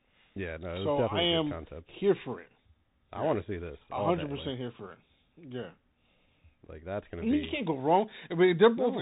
Yeah, no, it was so definitely I am concept. here for it. I yeah. want to see this. 100 percent here for it. Yeah. Like that's gonna be. You can't go wrong. I mean, they're both, no.